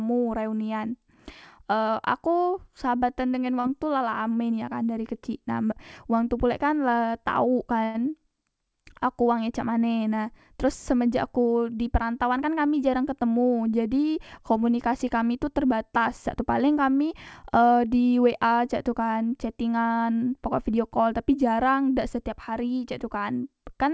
ketemu reunian e aku sahabatan dengan wang tu la lame nian dari kecik nah wang tu pulek kan la tau kan aku wang e cak mane nah teros semenjak aku di perantauan kan kami jarang ketemu jadi komunikasi kami tu terbatas caktu paleng kami e di wa cak tu kan chattingan pokoke video call tapi jarang dak setiap hari cek tu kan kan